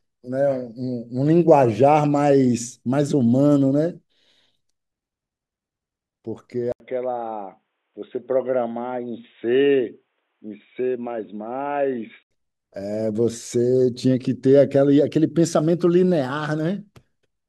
né, um, um linguajar mais, mais humano, né? Porque aquela você programar em C, em C++, é, você tinha que ter aquele, aquele pensamento linear, né?